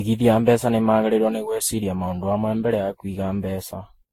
aĩĩgĩthia a mbeca nĩ magĩrĩĩruo nĩ gwĩciria maũndũ mamwe mbere ya Kũiga mbeca.